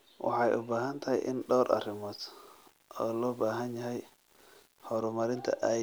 Waxay u badan tahay in dhowr arrimood loo baahan yahay horumarinta